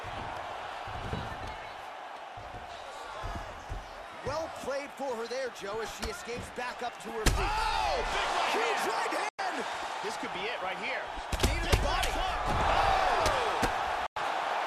Well played for her there, Joe, as she escapes back up to her feet. Oh, big right Huge hand. right hand! This could be it right here. Knee to the body. Right